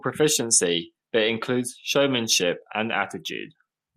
proficiency, but includes showmanship and attitude.